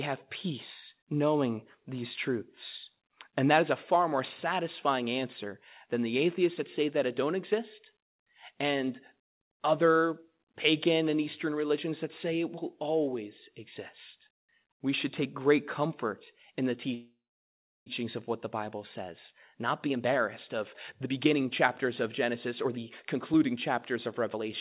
have peace knowing these truths. And that is a far more satisfying answer than the atheists that say that it don't exist and other pagan and Eastern religions that say it will always exist. We should take great comfort in the teachings of what the Bible says, not be embarrassed of the beginning chapters of Genesis or the concluding chapters of Revelation.